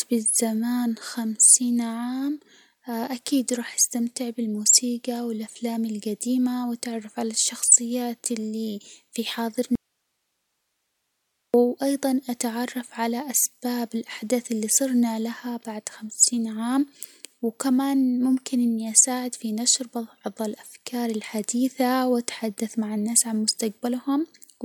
بالزمان خمسين عام أكيد راح أستمتع بالموسيجى والأفلام الجديمة والتعرف على الشخصيات اللي في حاضرنا وأيضاً أتعرف على أسباب الأحداث اللي صرنا لها بعد خمسين عام، وكمان ممكن إني أساعد في نشر بعض الأفكار الحديثة وأتحدث مع الناس عن مستجبلهم